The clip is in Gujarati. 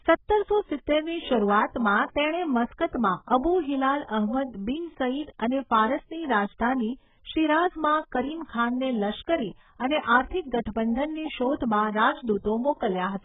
સત્તરસો સિત્તેરની શરૂઆતમાં તેણે મસ્કતમાં Abu Hilal Ahmad bin Said અને ફારસની રાજધાની શિરાઝમાં કરીમ ખાનને લશ્કરી અને આર્થિક ગઠબંધનની શોધમાં રાજદૂતો મોકલ્યા